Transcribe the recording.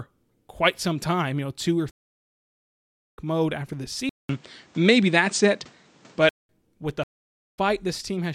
quite some time, you know, two or mode after this season. Maybe that's it. But with the fight this team has